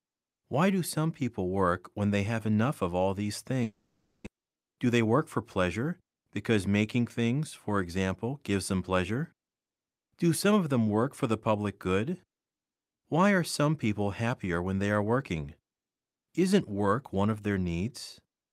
Why do some people work when they have enough of all these things? Do they work for pleasure, because making things, for example, gives them pleasure? Do some of them work for the public good? Why are some people happier when they are working? Isn't work one of their needs?